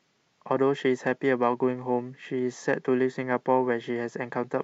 although she is happy about going home she is sad to leave Singapore where she has encountered